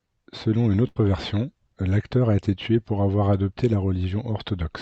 Selon une autre version, l'acteur a été tué pour avoir adopté la religion orthodoxe.